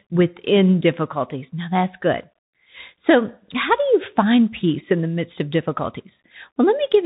within difficulties. Now that's good. So how do you find peace in the midst of difficulties? Well, let me give